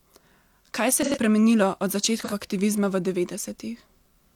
Kaj se je spremenilo od začetkov aktivizma v devetdesetih?